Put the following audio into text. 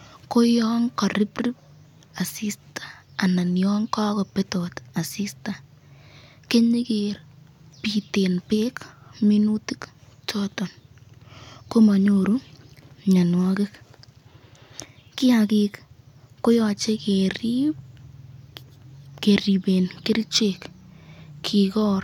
koyon kariprip asista anan yon kakopetot asista kenyeker piten beek minutik choton komanyoru mionwokik kiakik koyochei kerip keripen kerchek kikor